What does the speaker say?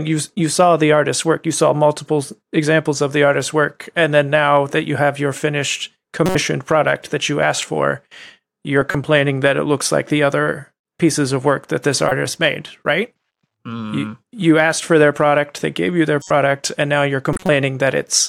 you you saw the artist's work. You saw multiple examples of the artist's work and then now that you have your finished commissioned product that you asked for, you're complaining that it looks like the other pieces of work that this artist made, right? Mm. You, you asked for their product, they gave you their product, and now you're complaining that it's